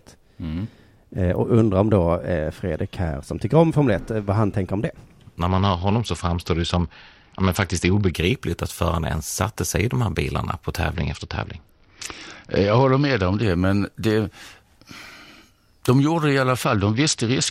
Mm. Eh, och undrar om då eh, Fredrik här, som tycker om Formel 1, eh, vad han tänker om det. När man hör honom så framstår det som ja, men faktiskt obegripligt att föraren ens satte sig i de här bilarna på tävling efter tävling. Eh, jag håller med dig om det, men det, de gjorde det i alla fall. De visste